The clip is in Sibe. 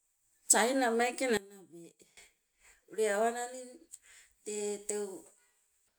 china meeke nanabe, ule awa naning tee teu